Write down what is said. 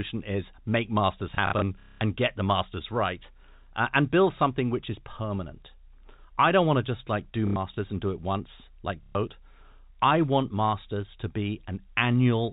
is make masters happen and get the masters right uh, and build something which is permanent. I don't want to just like do masters and do it once like goat. I want Masters to be an annual